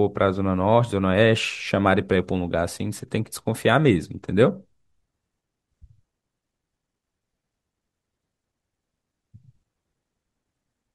pra Zona Norte, Zona Oeste, chamarem pra ir pra um lugar assim, você tem que desconfiar mesmo, entendeu?